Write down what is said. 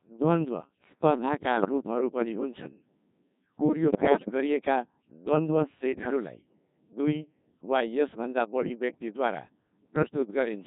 द्वन्द्व स्पर्धाका रूपहरू पनि हुन्छन्, कोरियोग्राफ गरिएका द्वन्द्व सेटहरूलाई दुई वा यसभन्दा बढी व्यक्तिद्वारा प्रस्तुत गरिन्छ।